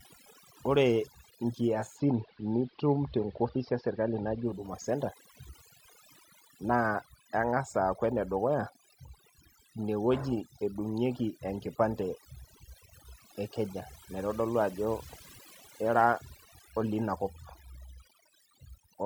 Ore inkiasin nitum tenkofis eserkali naji Huduma centre, naa eng'as aaku enedukuya inewueji edung'ieki enkipande e Kenya naitodolu ajo ira olinakop,